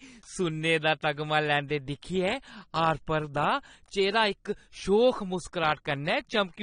सुन्ने दा तगमा लैंदे दिक्खियै हार्पर दा चेह्‌रा इक शोख मुसकराह्ट कन्नै चमकी